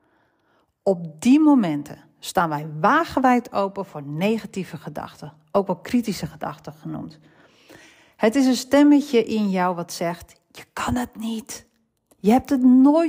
Op die momenten staan wij wagenwijd open voor negatieve gedachten, ook wel kritische gedachten genoemd. Het is een stemmetje in jou wat zegt: je kan het niet. Je hebt het nooit